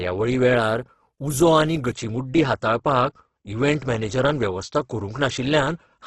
कार्यावळी वेळार उजो आनी गचीमुड्डी हाताळपाक इव्हेंट मॅनेजरान वेवस्था करूंक नाशिल्ल्यान